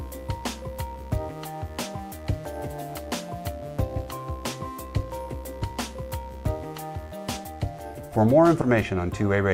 For more information on two-way